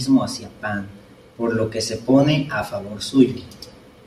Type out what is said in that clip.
hacia Pan, por lo que se pone a favor suyo.